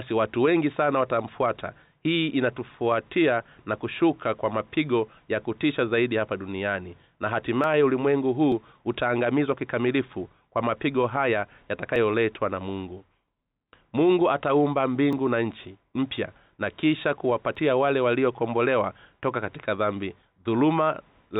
watu wengi sana watamfuata hii inatufuatia na kushuka kwa mapigo ya kutisha zaidi hapa duniani na hatimaye ulimwengu huu utaangamizwa kikamilifu kwa mapigo haya yatakayoletwa na mungu mungu ataumba mbingu na nchi mpya na kisha kuwapatia wale waliokombolewa toka katika dhambi dhuluma la